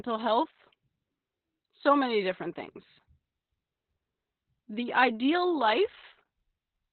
health, so many different things. The ideal life